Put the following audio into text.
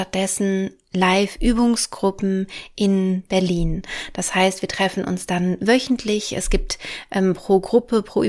stattdessen Live-Übungsgruppen in Berlin. Das heißt, wir treffen uns dann wöchentlich. Es gibt ähm, pro Gruppe, pro